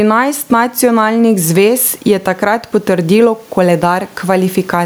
Trinajst nacionalnih zvez je takrat potrdilo koledar kvalifikacij.